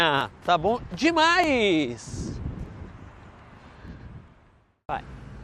Tá bom demais. Vai.